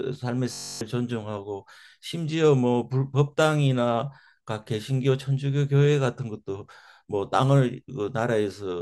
삶의 존중하고 심지어 뭐 불- 법당이나 각 개신교 천주교 교회 같은 것도 뭐 땅을 그 나라에서